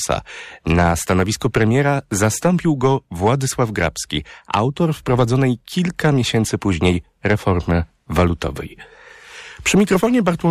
Na stanowisku premiera zastąpił go Władysław Grabski, autor wprowadzonej kilka miesięcy później reformy walutowej. Przy mikrofonie Bartłomiej